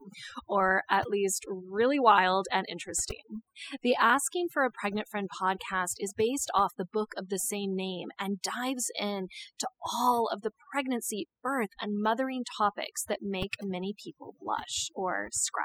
or at least really wild and interesting. The Asking for a Pregnant Friend podcast is based off the book of the same name and dives in to all of the pregnancy, birth, and mothering topics that make many people blush or scratch